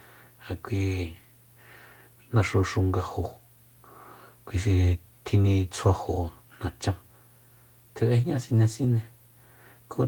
ja kui naxu xungajo kuixi tjinitsjuajo nachan tjib'ejña sinesine ku